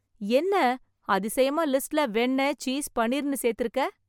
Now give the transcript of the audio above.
என்ன, அதிசயமா லிஸ்ட்ல வெண்ண, சீஸ், பனீர்னு சேர்த்துருக்க...